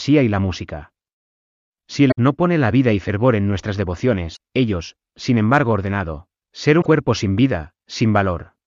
poesía y la música. Si el no pone la vida y fervor en nuestras devociones, ellos, sin embargo, ordenado, ser cuerpo sin vida, sin valor.